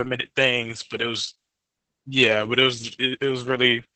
minute things but it was yeah but it was it, it was really